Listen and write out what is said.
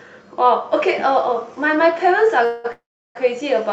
!wow! okay orh orh my my parents are crazy